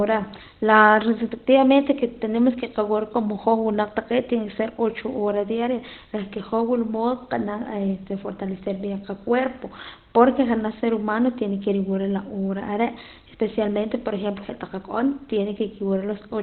wuura tenemos que qawuura como hoj winaq taqee' tiene que ser ocho horas diarias reh que hoj wila mood qanaam fortalecer qacuerpo porque janaj ser humano tiene que riwuura la hora are' especialmente lo que esta taq ak'on tiene que kiwuura los